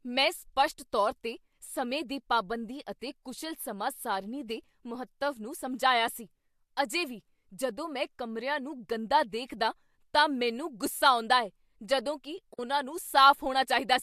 ਮੈਂ ਸਪੱਸ਼ਟ ਤੌਰ 'ਤੇ ਸਮੇਂ ਦੀ ਪਾਬੰਦੀ ਅਤੇ ਕੁਸ਼ਲ ਸਮਾਂ ਸਾਰਣੀ ਦੇ ਮਹੱਤਵ ਨੂੰ ਸਮਝਾਇਆ ਸੀ, ਅਜੇ ਵੀ ਜਦੋਂ ਮੈਂ ਕਮਰਿਆਂ ਨੂੰਗੰਦਾ ਦੇਖਦਾ ਤਾਂ ਮੈਨੂੰ ਗੁੱਸਾ ਆਉਂਦਾ ਹੈ ਜਦੋਂ ਕੀ ਉਨ੍ਹਾਂ ਨੂੰ ਸਾਫ਼ ਹੋਣਾ ਚਾਹੀਦਾ ਸੀ!